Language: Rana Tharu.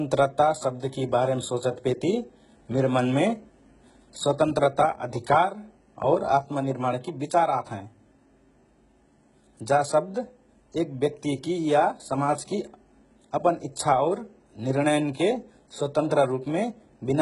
“स्वतन्त्रता” शब्दकि बारेम सोचतपेति मिर मनमे स्वतन्त्रता, अधिकार और आत्मनिर्माणकि विचार आत हएँ । जा शब्द एक व्यक्तिकि या समाजकि अपन इच्छा और निर्णयन्के स्वतन्त्र रुपमे बिना